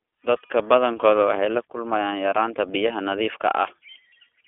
Dadka badankood waxay la kulmayaan yaraanta biyaha nadiifka ah.